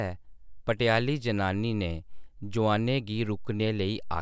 भटेआली जनानी ने जोआनें गी रुकने लेई